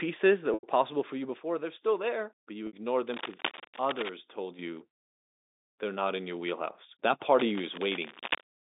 pieces that possible for you before they're still there but you ignored them because others told you they're not in your wheelhouse that part of you is waiting